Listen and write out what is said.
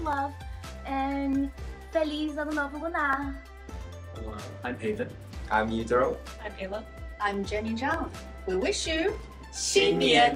love and Feliz Ano Novo Lunar. Hello, I'm David. I'm Yitaro. I'm Ayla. I'm Jenny Zhang. We wish you 新年